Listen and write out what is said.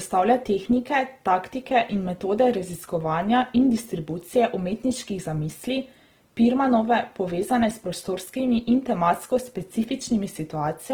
izpostavlja tehnike, taktike in metode raziskovanja in distribucije umetniških zamisli Pirmanove, povezane s prostorskimi in tematsko specifičnimi situacijami,